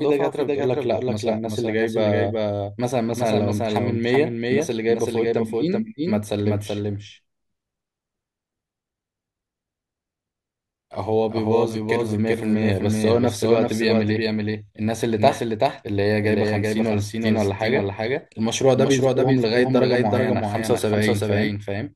الدفعة وفي دكاترة بتقول لك لا مثلا الناس اللي جايبة مثلا مثلا لو امتحان من 100 الناس اللي جايبة فوق ال 80 ما تسلمش هو بيبوظ الكيرف 100% بس هو نفس الوقت بيعمل ايه الناس اللي تحت اللي هي جايبة 50 ولا 60 ولا حاجة المشروع ده بيزقهم لغاية درجة معينة 75 فاهم